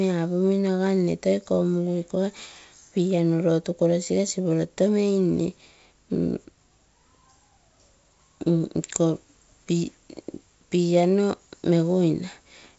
mee, apomino nne toi koimiroo ikoo piano road koros sige siporotonei, iko piano meguina